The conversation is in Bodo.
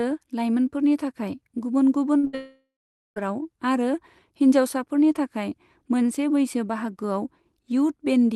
लायमोनफोरनि थाखाय गुबुन गुबुन बाहागोफोराव आरो हिन्जावसाफोरनि थाखाय मोनसे बैसो बाहागोआव इयुथ बेन्डी